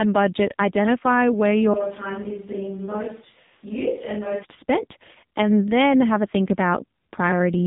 budget, identify where your time is being most used and most spent, and then have a think about priorities